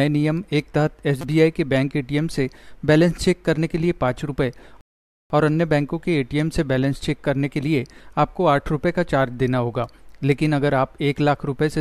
नए नियम एक तहत एस के बैंक ए से बैलेंस चेक करने के लिए पाँच रुपये और अन्य बैंकों के ए से बैलेंस चेक करने के लिए आपको आठ रुपये का चार्ज देना होगा लेकिन अगर आप एक लाख रुपए से